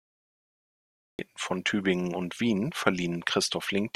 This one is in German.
evangelisch-theologischen von Tübingen und Wien verliehen Christoph Link die